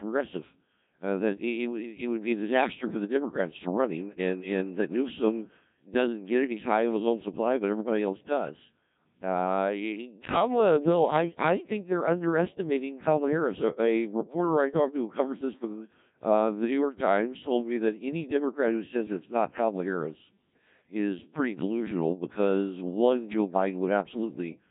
progressive. Uh, that it, it, would be a disaster for the Democrats to run him, and and that Newsom doesn't get it. He's high on his own supply, but everybody else does. Uh, Kamala, though, I, I think they're underestimating Kamala Harris. A, a reporter I talked to who covers this for the uh, the New York Times told me that any Democrat who says it's not Kamala Harris is pretty delusional because one, Joe Biden would absolutely